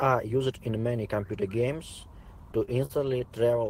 are used in many computer games to instantly travel